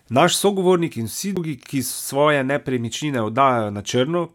Naš sogovornik in vsi drugi, ki svoje nepremičnine oddajajo na črno,